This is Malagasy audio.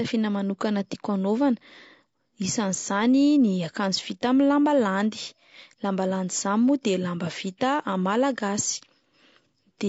fitafiana manokana tiako anaovana, isan'izany ny akanjo vita amin'ny lamba landy, lamba landy izany moa de lamba vita a- malagasy de